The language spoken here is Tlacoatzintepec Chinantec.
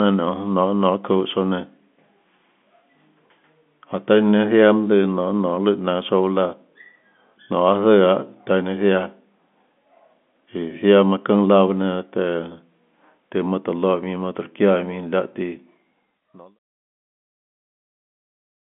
nenã nonê nonê nonê çuhå tsouã nenã jánhå taã iã nenã ziaã mønâ lùã nonê nonê lùã naønå tsouã laãnonê aâ zùã lahâ taã iã nenã ziaã iã zaiã manã çønã laã bahâ nenã tùã tùã manã tøã loè ðuinã manã tróhå çiáã ðuinã láhã tíã nonê laã bahâ çuhå tsouã mønâ lùã guióå nénâ